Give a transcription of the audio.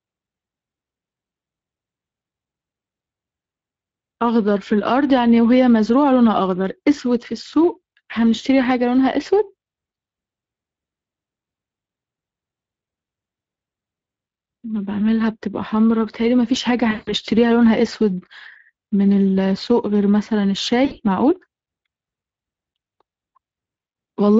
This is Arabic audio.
اخضر في الارض يعني وهي مزروعه لونها اخضر اسود في السوق هنشتري حاجه لونها اسود انا بعملها بتبقى حمرا بتهيألي ما فيش حاجة احنا بنشتريها لونها اسود من السوق غير مثلا الشاي معقول